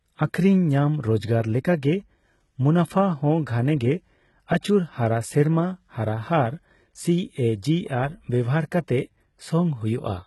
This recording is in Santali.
ᱟᱹᱠᱷᱨᱤᱧ ᱧᱟᱢ ᱨᱚᱡᱜᱟᱨ ᱞᱮᱠᱟᱜᱮ, ᱢᱩᱱᱟᱯᱷᱟᱦᱚᱸ ᱜᱷᱟᱹᱱᱮᱜᱮ ᱟᱹᱪᱩᱨ ᱦᱟᱨᱟ ᱥᱮᱨᱢᱟ ᱦᱟᱨᱟ ᱦᱟᱨ (ᱥᱤ ᱮ ᱡᱤ ᱟᱨ) ᱵᱮᱣᱦᱟᱨ ᱠᱟᱛᱮᱜ ᱥᱚᱝ ᱦᱩᱭᱩᱜᱼᱟ ᱾